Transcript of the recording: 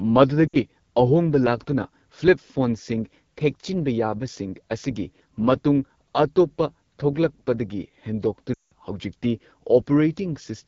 ꯃꯗꯨꯗꯒꯤ ꯑꯍꯣꯡꯕ ꯂꯥꯛꯇꯨꯅ ꯐ꯭ꯂꯤꯞ ꯐꯣꯟꯁꯤꯡ ꯊꯦꯛꯆꯤꯟꯕ ꯌꯥꯕꯁꯤꯡ ꯑꯁꯤꯒꯤ ꯃꯇꯨꯡ ꯑꯇꯣꯞꯄ ꯊꯣꯛꯂꯛꯄꯗꯒꯤ ꯍꯦꯟꯗꯣꯛꯇꯨꯅ ꯍꯧꯖꯤꯛꯇꯤ ꯑꯣꯄꯔꯦꯇꯤꯡ